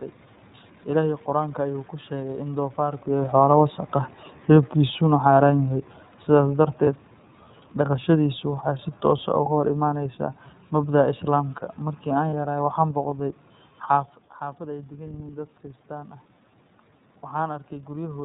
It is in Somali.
Ilaahay Qur’aanka ayuu ku sheegay in doofaarku yahay xoolo wasakh ah, hilibkiisuna xaaraan yahay. Sidaas darteed, dhaqashadiisu waxay si toos ah uga hor imaanaysaa mabda’a Islaamka. Markii aan yaraay, waxaan booqday xaafad ay dagan yihiin dad Kirishtaan ah. Waxaan arkay guryahooda